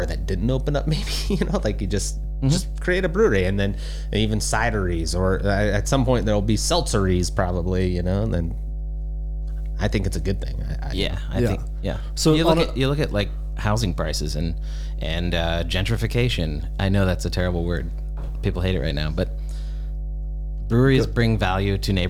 that didn't open up. Maybe you know, like you just mm-hmm. just create a brewery, and then and even cideries, or uh, at some point there'll be seltzeries, probably. You know, and then I think it's a good thing. I, I, yeah, I yeah. think yeah. So you look, a, at, you look at like housing prices and and uh, gentrification. I know that's a terrible word; people hate it right now, but breweries Good. bring value to